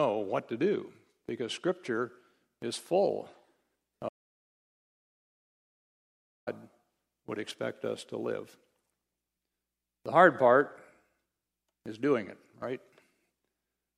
know what to do because Scripture is full of would expect us to live. The hard part is doing it, right?